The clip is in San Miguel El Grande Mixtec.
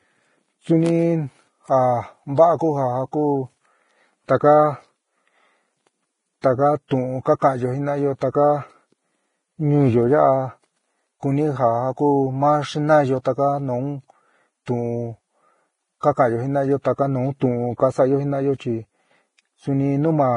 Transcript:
Suni ja va'a ku ja a ku taka taka tuún ka ka kanyo jina'ayo taka ñuúyo ya'a kuni ja a ku ma snaáyo taka nun tuún ka ka'anyo jina'ayo taka nun tuún ka sa'ayo jina'ayo chi suni nu ma